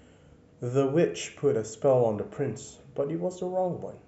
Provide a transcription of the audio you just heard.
the witch put a spell on the prince but it was the wrong one